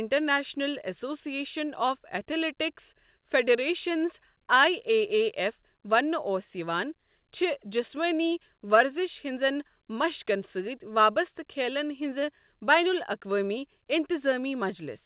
international association of athletics federations I A A F ونٛنہٕ اوس یِوان، چھےٚ جِسمینی ورزِش ہنزن مشقن سٕتۍ وابسطہٕ کھیلن ہنٛز بین الاقوٲمی اِتِظٲمی مجلِس